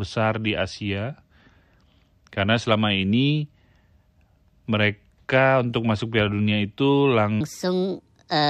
besar di Asia. Karena selama ini mereka untuk masuk Piala Dunia itu langsung eh,